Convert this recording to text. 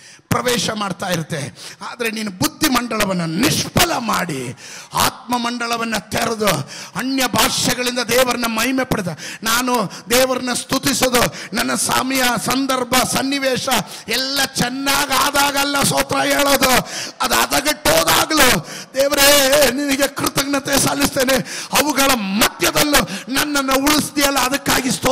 ಪ್ರವೇಶ ಮಾಡ್ತಾ ಇರುತ್ತೆ ಆದರೆ ನೀನು ಬುದ್ಧಿ ಮಂಡಲವನ್ನು ನಿಷ್ಫಲ ಮಾಡಿ ಆತ್ಮ ಮಂಡಳವನ್ನು ತೆರೆದು ಅನ್ಯ ಭಾಷೆಗಳಿಂದ ದೇವರನ್ನ ಮಹಿಮೆ ಪಡೆದ ನಾನು ದೇವರನ್ನ ಸ್ತುತಿಸೋದು ನನ್ನ ಸಮಯ ಸಂದರ್ಭ ಸನ್ನಿವೇಶ ಎಲ್ಲ ಚೆನ್ನಾಗಿ ಆದಾಗಲ್ಲ ಸೋತ್ರ ಹೇಳೋದು ಅದು ಹದಗೆಟ್ಟೋದಾಗಲೂ ದೇವರೇ ನಿನಗೆ ಕೃತಜ್ಞತೆ ಸಲ್ಲಿಸ್ತೇನೆ ಅವುಗಳ ಮಧ್ಯದಲ್ಲೂ ನನ್ನನ್ನು ಉಳಿಸ್ತೀಯಲ್ಲ ಅದಕ್ಕಾಗಿ